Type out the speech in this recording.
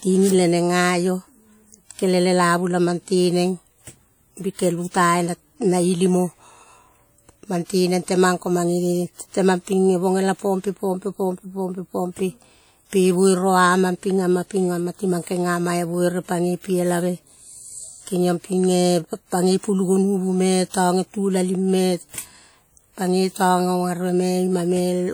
togiging le neng ka yo kele lelavu la mang tenang bikel bu ta yo na ilimo. Mang te neng temang mange temang ping bogela pope, pope, pope. Pope, pope pe, buere ya mang ping ama, ping ama, ping ama timang kenga ma buere pagoi pi elave, kegiong ping eh. Pagoi pulu gonuvu me toge tulaling me. Pagoi tonge ogareve me ima me